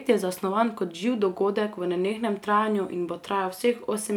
je zasnovan kot živ dogodek v nenehnem trajanju in bo trajal vseh